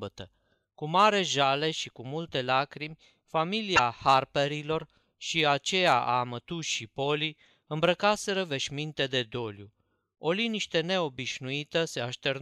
Cu mare jale și cu multe lacrimi, familia Harperilor și aceea a mătușii Poli îmbrăcaseră veșminte de doliu. O liniște neobișnuită se așternuse